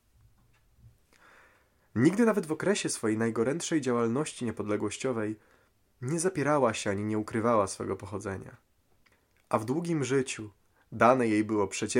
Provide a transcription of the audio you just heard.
Nigdy nawet w okresie swojej najgorętszej działalności niepodległościowej nie zapierała się ani nie ukrywała swego pochodzenia. A w długim życiu dane jej było